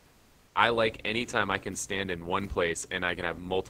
I like anytime I can stand in one place and I can have multiple